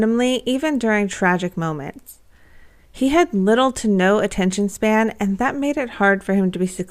randomly even during tragic moments. He had little to no attention span, and that made it hard for him to be